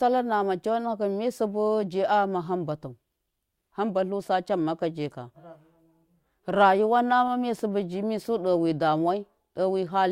matsalanama ji tsona kum misubu ji a yama hamba tau hamba lusa chamma ka jika rayuwa nama misubu de wi damu wai dewi haliyai